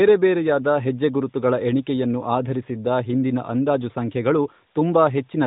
ಬೇರೆಬೇರೆಯಾದ ಹೆಜ್ಜೆಗುರುತುಗಳ ಎಣಿಕೆಯನ್ನು ಆಧರಿಸಿದ್ದ ಹಿಂದಿನ ಅಂದಾಜು ಸಂಖ್ಯೆಗಳು ತುಂಬಾ